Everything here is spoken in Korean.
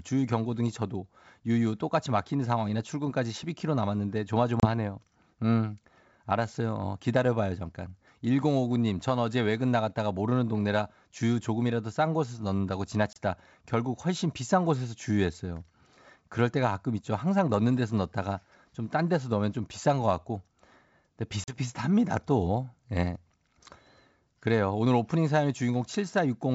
주유 경고등이 쳐도 유유 똑같이 막히는 상황이나 출근까지 12km 남았는데 조마조마하네요. 음, 알았어요. 어, 기다려봐요, 잠깐. 1059님, 전 어제 외근 나갔다가 모르는 동네라 주유 조금이라도 싼 곳에서 넣는다고 지나치다 결국 훨씬 비싼 곳에서 주유했어요. 그럴 때가 가끔 있죠. 항상 넣는 데서 넣다가 좀 딴 데서 넣으면 좀 비싼 것 같고. 근데 비슷비슷합니다, 또. 예. 그래요. 오늘 오프닝 사연의 주인공 7460님